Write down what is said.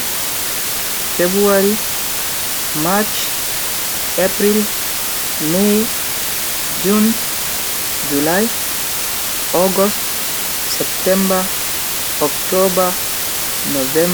february, march, april, may, june, july, august, septembr, october, november